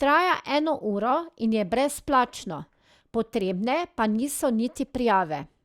Traja eno uro in je brezplačno, potrebne pa niso niti prijave.